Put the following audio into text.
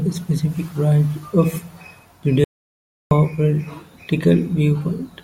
specific branch of Judaism or political viewpoint.